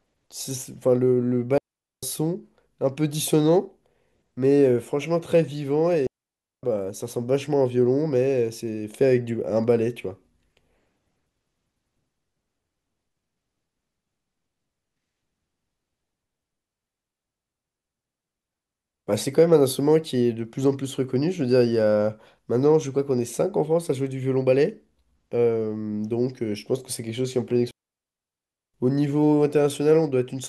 C'est- c'est- Enfin, le, le ballet son un peu dissonant, mais euh, franchement très vivant. Et bah, ça ressemble vachement à un violon, mais euh, c'est fait avec du, un ballet, tu vois. Bah, c'est quand même un instrument qui est de plus en plus reconnu. Je veux dire, il y a maintenant, je crois qu'on est 5 en France à jouer du violon-ballet. Euh, donc, euh, je pense que c'est quelque chose qui est en pleine au niveau international, on doit être une